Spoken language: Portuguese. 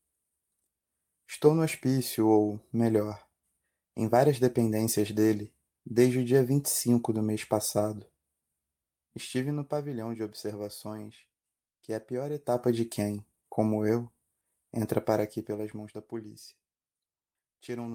Estou no hospício, ou melhor, em várias dependências dele, desde o dia 25 do mês passado. Estive no pavilhão de observações, que é a pior etapa de quem, como eu, entra para aqui pelas mãos da polícia. Tiram-nos